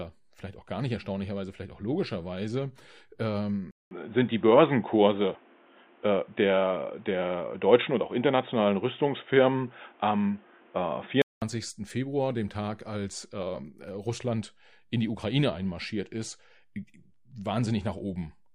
oder vielleicht auch gar nicht erstaunlicherweise, vielleicht auch logischerweise, ähm, sind die Börsenkurse äh, der, der deutschen und auch internationalen Rüstungsfirmen am äh, 24. Februar, dem Tag, als äh, Russland in die Ukraine einmarschiert ist, wahnsinnig nach oben